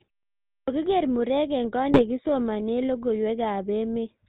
kokiker murek eng kot nekisomanen logowek ab wemet